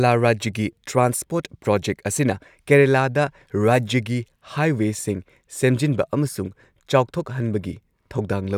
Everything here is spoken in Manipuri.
ꯔꯥꯖ꯭ꯌꯒꯤ ꯇ꯭ꯔꯥꯟꯁꯄꯣꯔꯠ ꯄ꯭ꯔꯣꯖꯦꯛ ꯑꯁꯤꯅ ꯀꯦꯔꯂꯥꯒꯤ ꯔꯥꯖ꯭ꯌꯒꯤ ꯍꯥꯏꯋꯦꯁꯤꯡ ꯁꯦꯝꯖꯤꯟꯕ ꯑꯃꯁꯨꯡ ꯆꯥꯎꯊꯣꯛꯍꯟꯕꯒꯤ ꯊꯧꯗꯥꯡ